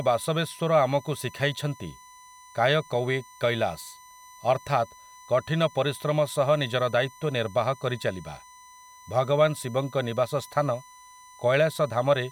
ବାସବେଶ୍ୱର ଆମକୁ ଶିଖାଇଛନ୍ତି 'କାୟକୱେ କୈଲାସ୍' ଅର୍ଥାତ୍ କଠିନ ପରିଶ୍ରମ ସହ ନିଜର ଦାୟିତ୍ୱ ନିର୍ବାହ କରିଚାଲିବା, ଭଗବାନ ଶିବଙ୍କ ନିବାସ ସ୍ଥାନ କୈଳାସ ଧାମରେ